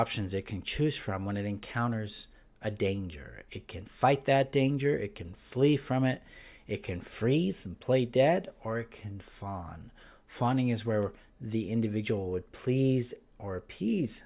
options it can choose from when it encounters a danger. It can fight that danger, it can flee from it, it can freeze and play dead, or it can fawn. Fawning is where the individual would please or appease